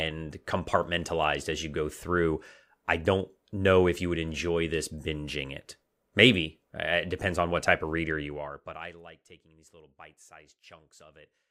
and compartmentalized as you go through. I don't know if you would enjoy this binging it. Maybe. It depends on what type of reader you are, but I like taking these little bite sized chunks of it